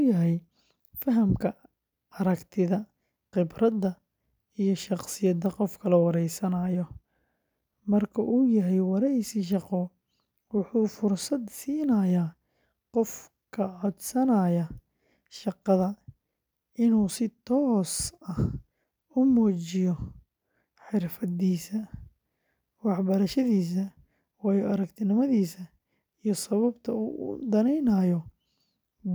yahay fahamka aragtida, khibradda, iyo shakhsiyadda qofka la wareysanayo; marka uu yahay wareysi shaqo, wuxuu fursad siinayaa qofka codsanaya shaqada inuu si toos ah u muujiyo xirfadiisa, waxbarashadiisa, waayo-aragnimadiisa iyo sababta uu u daneynayo